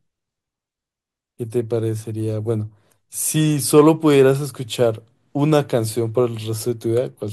¿qué te parecería? Bueno, si solo pudieras escuchar una canción por el resto de tu vida, ¿cuál